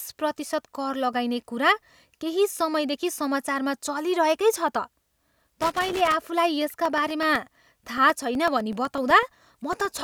प्रतिशत कर लगाइने कुरा केही समयदेखि समाचारमा चलिरहेकै छ त। तपाईँले आफूलाई यसका बारेमा थाहा छैन भनी बताउँदा म त